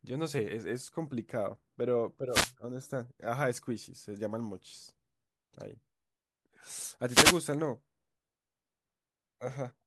Yo no sé, es, es complicado. Pero, pero, ¿dónde están? Ajá, squishies, se llaman mochis. Ahí. ¿A ti te gustan, no? Ajá.